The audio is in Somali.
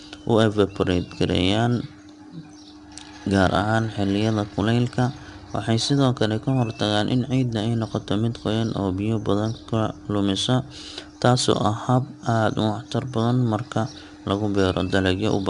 u evaporate gareeyaan, gaar ahaan xilliyada kuleylka. Waxay sidoo kale ka hortagaan in ciidda ay noqoto mid qoyan oo biyo badan ka lumisa, taasoo ah hab aad u waxtar badan marka lagu beero dalagyo u